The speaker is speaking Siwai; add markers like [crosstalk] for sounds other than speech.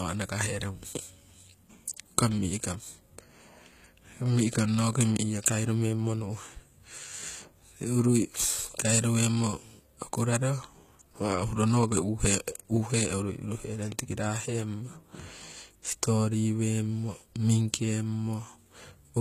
nawa' nakahe rong kong mi'kong [noise] noki miyo kairu memmo nu'he urui kairuweemo okuraro nawa' noki uhuro uhemmo uruherong tiki rahemmo stori wemmo mingkemo